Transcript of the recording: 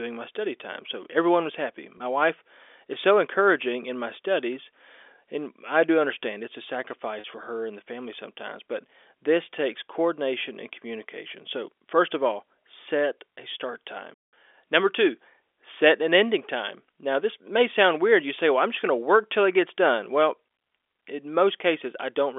doing my study time. So everyone was happy. My wife is so encouraging in my studies, and I do understand it's a sacrifice for her and the family sometimes, but this takes coordination and communication. So, first of all, set a start time. Number two, set an ending time. Now, this may sound weird. You say, well, I'm just going to work till it gets done. Well, in most cases, I don't